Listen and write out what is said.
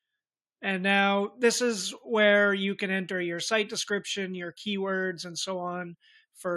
And now this is where you can enter your site description, your keywords, and so on for